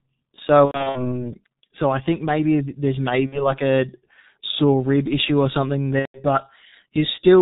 So um, so I think maybe there's maybe like a sore rib issue or something there, but he's still